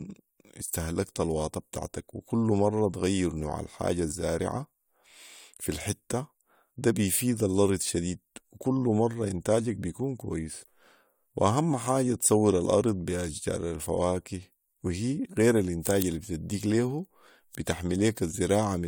استهلكت الواطه بتاعتك وكل مره تغير نوع الحاجه الزارعها في الحته ده بيفيد الارض شديد وكل مره انتاجك بيكون كويس واهم حاجه تسور الارض بي اشجار الفواكه وهي غير الانتاج البتديك ليه بتحمي ليك الزراعه من